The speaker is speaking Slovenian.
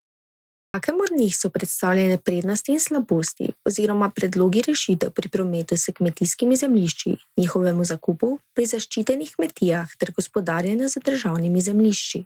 vsakem od njih so predstavljene prednosti in slabosti oziroma predlogi rešitev pri prometu s kmetijskimi zemljišči, njihovemu zakupu, pri zaščitenih kmetijah ter gospodarjenju z državnimi zemljišči.